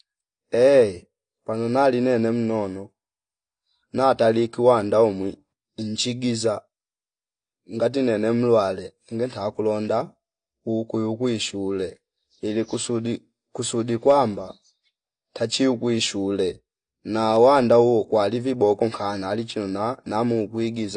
Ehh pano naline nemnono natalik wanda umwi inchigiza ngati nene mlwale nge ntakulonda kuu kulukwi shule ili kusuddi, kusudi kwamba tachi ukwi shule na wanda uwo kwali viboko nka nali chiuna namu ukwi giza